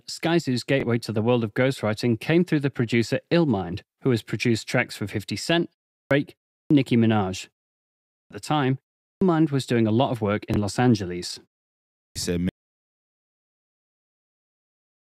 Skyzoo's gateway to the world of ghostwriting came through the producer Illmind, who has produced tracks for 50 Cent, Drake, and Nicki Minaj. the time, Illmind was doing a lot of work in Los Angeles. said,